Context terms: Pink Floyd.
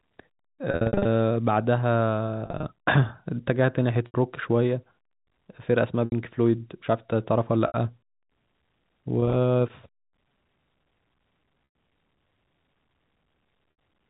آه، بعدها اتجهت ناحيه الروك شويه فرقه اسمها بينك فلويد مش عارف إنت تعرفها ولا لا